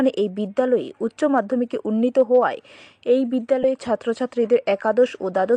এই বিদ্যালয়ে উচ্চ মাধ্যমিকে উন্নীত হওয়ায় এই বিদ্যালয়ে ছাত্রছাত্রীদের একাদশ ও দ্বাদশ